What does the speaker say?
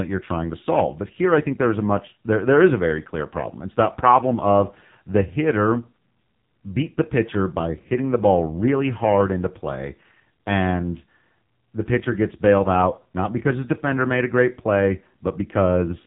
that you're trying to solve? But here I think there's a much, there, there is a very clear problem. It's that problem of the hitter beat the pitcher by hitting the ball really hard into play and the pitcher gets bailed out, not because his defender made a great play, but because